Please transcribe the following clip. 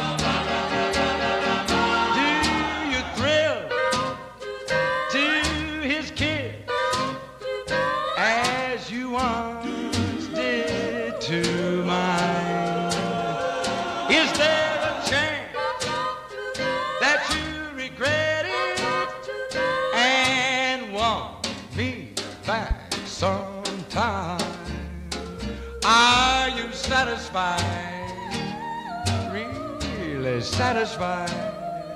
you once did to mine. Is there a chance that you regret it and want me back sometime? Are you satisfied? Really satisfied?